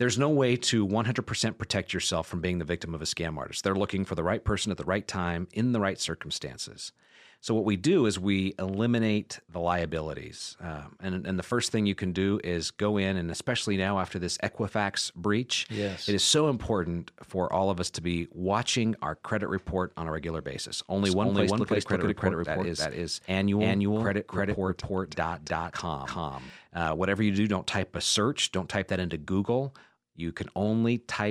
There's no way to 100% protect yourself from being the victim of a scam artist. They're looking for the right person at the right time in the right circumstances. So, what we do is we eliminate the liabilities. Um, and, and the first thing you can do is go in, and especially now after this Equifax breach, yes. it is so important for all of us to be watching our credit report on a regular basis. Only one place to look at a credit report that is annualcreditreport.com com. Uh, whatever you do, don't type a search, don't type that into Google. You can only type